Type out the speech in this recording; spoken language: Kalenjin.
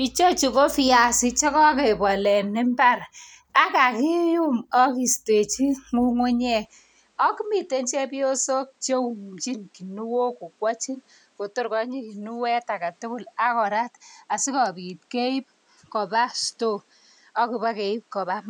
Ichechu ko viasi chekakepol eng mbar ak kakiyum ak keistechin ng'ung'unyek . Ak mitei chepyosok cheiyumchin kinuok kokwechin kotor konyi kinuok agetugul akorat asikopit kopa store akopakeip kopa